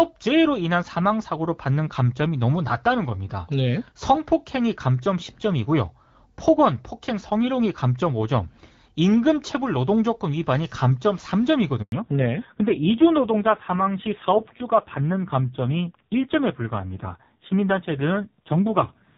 산업재해로 인한 사망 사고로 받는 감점이 너무 낮다는 겁니다. 네. 성폭행이 감점 10점이고요. 폭언, 폭행, 성희롱이 감점 5점. 임금 체불 노동조건 위반이 감점 3점이거든요. 네. 근데 이주 노동자 사망 시 사업주가 받는 감점이 1점에 불과합니다. 시민단체들은 정부가